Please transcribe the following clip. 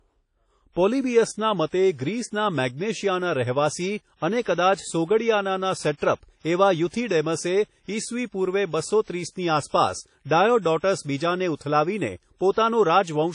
પોલીબીયસના મતે ગ્રીસના મેગ્નેશિયાના રહેવાસી અને કદાચ સોગડિયાનાના સેટ્રપ એવા યુથિડેમસે, ઇસવી પૂર્વે બસો ત્રીસની આસપાસ ડાયોડોટસ બીજાને ઉથલાવીને પોતાનો રાજવંશ